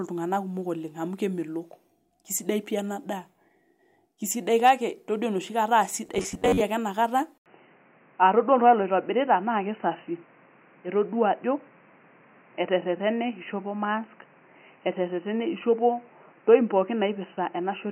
iltunganak kumok oleng' amu kemelok. Kisidai pii ena daa, kisidai kake todua enoshi kata aisidai ake enakata atodua ore oltungani aitobirita naa aisafi itodua ajo etererene ishopo mask, etererene ishopo intokitin pooki naipirta ena shoto